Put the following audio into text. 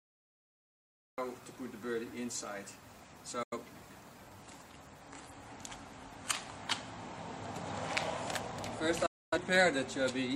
to put the Birdy inside. So first prepare the Chubby